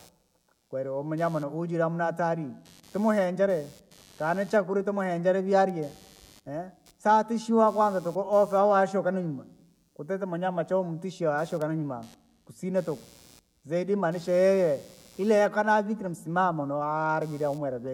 kweli umunyama nuvujira hamna hatari tumuhenjere, kanachakula tumuhenjere vialie satishiwa kwanza tuku ofa washuka nimma. Kwatite munyama chomtishia ashuka nunyuma, kusina tuku, zaidi maanisha yeye, ila yakanavikila msimamo noajialamwere